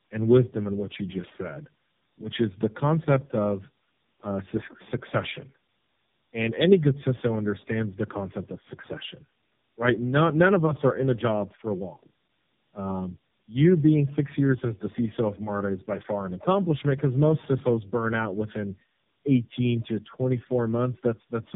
and wisdom in what you just said which is the concept of uh, su- succession and any good CISO understands the concept of succession right no, none of us are in a job for long um, you being six years as the CISO of MARTA is by far an accomplishment because most CISOs burn out within 18 to 24 months. That's that's